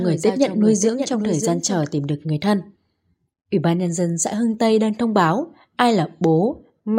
thời giao cho người tiếp nhận nuôi dưỡng trong thời gian chờ tìm được người thân. Ủy ban Nhân dân xã Hưng Tây đang thông báo ai là bố,